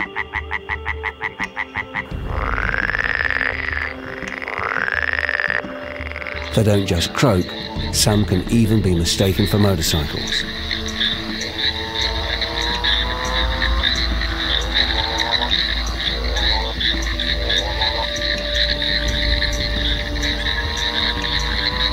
They don't just croak, some can even be mistaken for motorcycles.